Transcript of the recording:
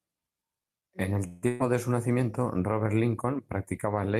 En el tiempo de su nacimiento, Robert Lincoln practicaba ley